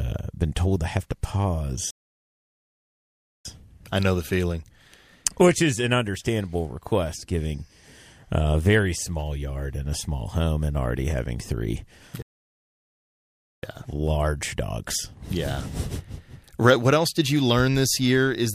been told I have to pause. I know the feeling. Which is an understandable request, giving a very small yard and a small home and already having three yeah. large dogs. Yeah. Rhett, what else did you learn this year? Is